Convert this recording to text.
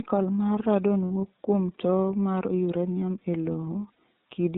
mar Radon wuok kuom towo mar uranium e lowo, kidi,